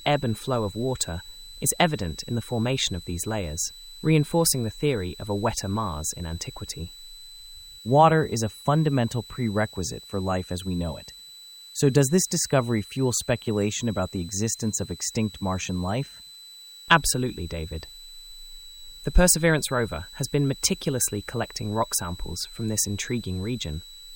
ebb and flow of water is evident in the formation of these layers, reinforcing the theory of a wetter Mars in antiquity. Water is a fundamental prerequisite for life as we know it. So, does this discovery fuel speculation about the existence of extinct Martian life? Absolutely, David. The Perseverance rover has been meticulously collecting rock samples from this intriguing region.